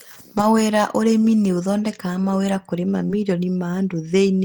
Mawĩra: ũrĩmi nĩ ũthondekaga mawĩra kũrĩ mamirioni ma andũ thĩ-inĩ